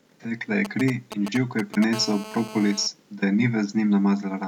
Tekla je kri in Živko je prinesel propolis, da je Nives z njim namazala